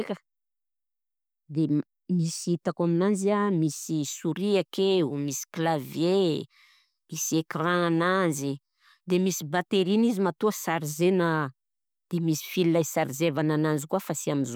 ndraika de m- misy hitako aminanzy an misy sourie akeo, misy clavier, misy ecran-ananzy, de misy batterieny izy matoa sarzena de misy fil isarzevana ananjy koa fa sy am'zao